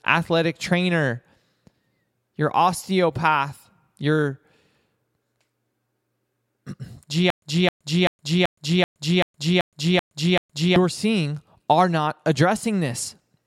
athletic trainer, your osteopath, your GI you're seeing are not addressing this.